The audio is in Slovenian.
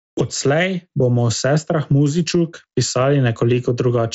Odslej bomo o sestrah Muzičuk pisali nekoliko drugače.